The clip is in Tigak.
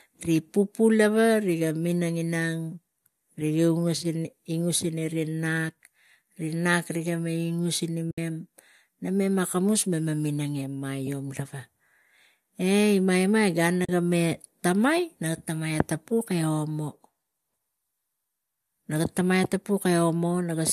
ri pupu lava ga minang ima riga gavai losin ri imem. E namem akamus me minang e maiom lava, e ima, ima e gan naga tamai e puk e omo naga tamai e omo. Naga